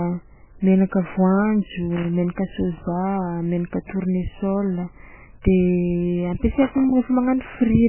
menaka voanjo, menaka soja, menaka tournesol de ampiasaiko rehefa magnano frira